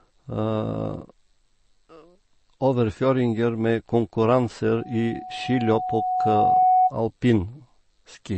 overføringer med konkurranser i skiløp og alpinski.